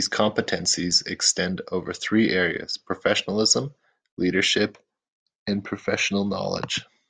competencies extend over three areas: professionalism, leadership and professional knowledge.